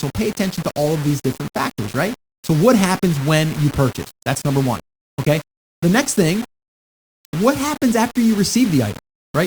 so pay attention to all of these different factors right so what happens when you purchase that's number one okay the next thing what happens after you receive the item right